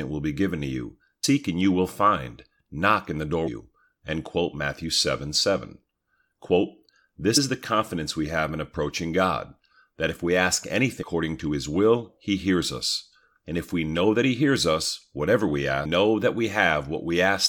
it will be given to you. Seek and you will find. Knock and the door you. And quote Matthew 7 7. Quote, this is the confidence we have in approaching God, that if we ask anything according to his will, he hears us. And if we know that he hears us, whatever we ask, know that we have what we asked